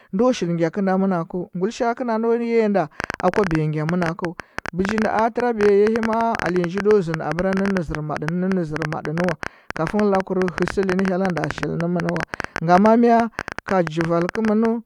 nda shili ngyakɚnda mɚnakɚu ngulishaa kɚnda nda yiya nda akwa biya ngya mɚnakɚu bijinda a trabiya yahi maa alenyanji do zɚndɚ abra nɚnna zɚr maɗɚ na, nɚnna zɚr maɗɚ nɚ wa kafun lakur hɚsɚli nɚ hyela nda shili nɚmɚn wa. Ngama mya ka jwal kɚmɚnɚu